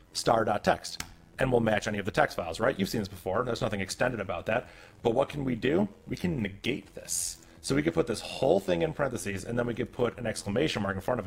star.txt and we'll match any of the text files, right? You've seen this before. There's nothing extended about that. But what can we do? We can negate this. So we could put this whole thing in parentheses and then we could put an exclamation mark in front of